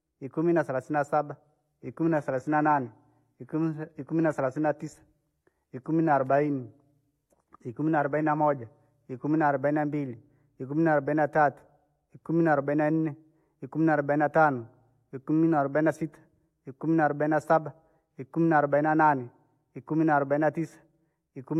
ikumi na selasini na saba, ikumi na selasini nanee, ikumi n- ikumi na selaini na tisa, ikumi na arobaini, ikumi na aobaini na moja, ikumi na arobaini na mbili, ikumi na arobani natatu, ikuni na arobaini na nane, ikumi na robaini na tisa, ikumi